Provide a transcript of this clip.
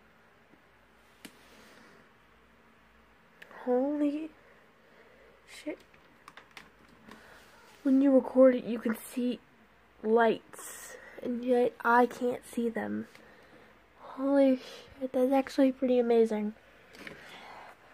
holy shit. When you record it, you can see lights, and yet I can't see them. Holy shit, that's actually pretty amazing.